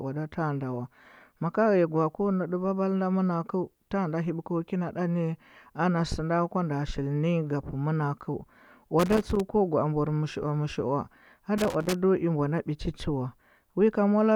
owada tangnda wa maka ghea gwa ko nɚ ɗɚa babal na anakɚu tang nda hɚbɚkɚu kina ɗa nɚ ana sɚna ny gapɚ manakɚu owada tsuɚ ko gwa’a mbwar mishua mishua ada owada ndo i mbwa nda beti tɚ wa wi ka molarɚ